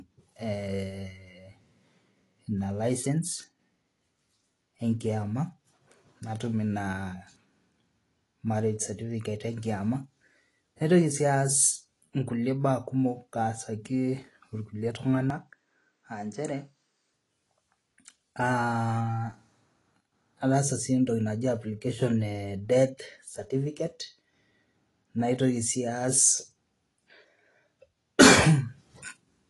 eh ina license enkiama natum ina marriage certificate enkiama naitoki sii aas inkuli baa kumok aasaki irkulie tung'anak anchere uh ataasa sii entoki naji application e death certificate naitoki sii aas